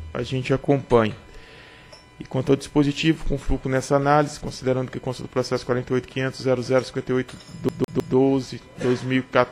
a gente acompanha. E quanto ao dispositivo, com fluxo nessa análise, considerando que consta do processo 48.500.0058.12.2014